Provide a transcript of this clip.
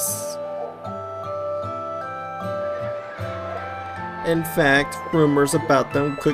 In fact, rumors about them